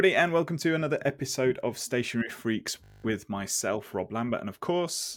and welcome to another episode of Stationery Freaks with myself, Rob Lambert, and of course,